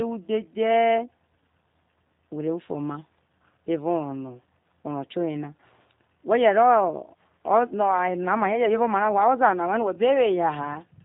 wo udhedhe abo ufuoma avo oro, oro tioye na oje ro whe omara aye na je jo oma oza na rue whe be we we be wo eya ha